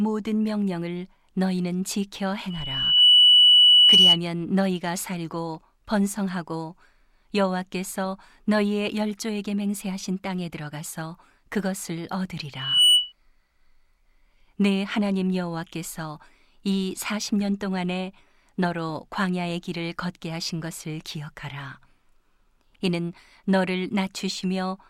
모든 명령을 너희는 지켜 행하라. 그리하면 너희가 살고 번성하고 여호와께서 너희의 열조에게 맹세하신 땅에 들어가서 그것을 얻으리라. 내 하나님 여호와께서 이 40년 동안에 너로 광야의 길을 걷게 하신 것을 기억하라. 이는 너를 낮추시며